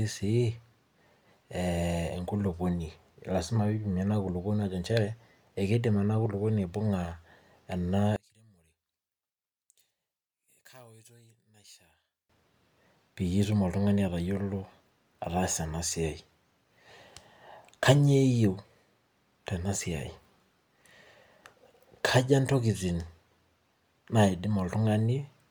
si enkulukuoni lasima pipimibenkulupuoni nchere lasima pidimu enkiremore ekaotoi naisha peitum oltungani atayiolo peas enasiai, kanyio iyieu tenasia kaja ntokitin naidim oltungani